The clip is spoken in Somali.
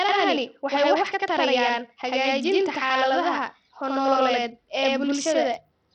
Beerahani waxay wax ka tarayaan hagaajinta xaaladaha nololeed ee bulshada.